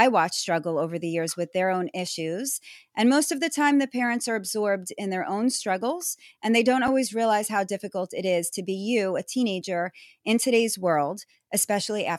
watch struggle over the years with their own issues. And most of the time, the parents are absorbed in their own struggles and they don't always realize how difficult it is to be you, a teenager, in today's world, especially